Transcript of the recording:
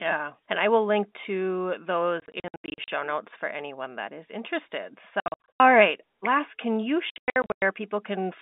yeah and i will link to those in the show notes for anyone that is interested so all right last can you share where people can